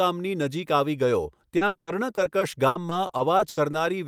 ગામની નજીક આવી ગયો ત્યા કણૅકર્કશ ગામમાં અવાજ કરનારી